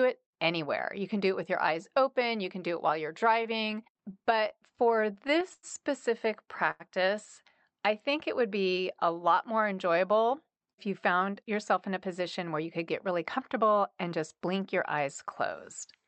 it anywhere. You can do it with your eyes open, you can do it while you're driving. But for this specific practice, I think it would be a lot more enjoyable if you found yourself in a position where you could get really comfortable and just blink your eyes closed.